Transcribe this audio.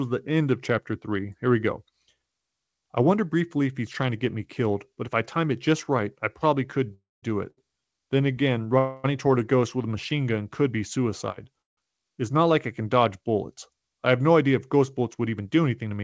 was the end of chapter three. Here we go. I wonder briefly if he's trying to get me killed, but if I time it just right, I probably could do it. Then again, running toward a ghost with a machine gun could be suicide. It's not like I can dodge bullets. I have no idea if ghost bullets would even do anything to me,